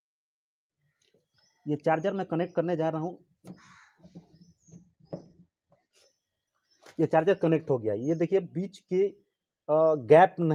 ये चार्जर मैं कनेक्ट करने जा रहा हूं ये चार्जर कनेक्ट हो गया ये देखिए बीच के गैप